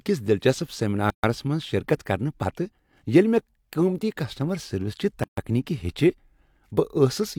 أکس دلچسپ سیمینارَس منٛز شرکت کرنہٕ پتہٕ، ییٚلہ مےٚ قیمتی کسٹٔمَر سروسِ چہ تکنیکہٕ ہیٚچھہٕ، بہٕ ٲسٕس